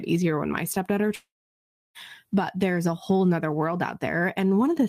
easier when my stepdaughter but there's a whole nother world out there. And one of the